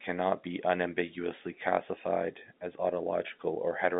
cannot be unambiguously classified as autological or